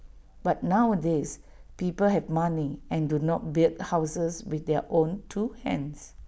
but nowadays people have money and do not build houses with their own two hands